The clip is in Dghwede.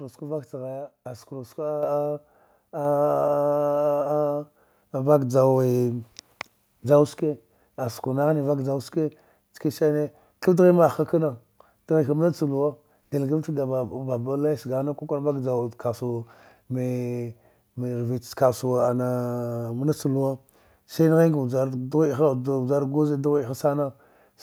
ra suka vak cha ghaya a sukra suka a vak jawi jau ske a sukwa nah ni vak jau ske chkani sane kudghi magh ka kna dghi ka mnacha luwa dilka dafta ga baban lay sganna ka kwara vak jawud kasuwa mee me rvich kasuwa ana mnacha luwa shinghinka vjar dghwi'ata vjar goz dghwi'aha sana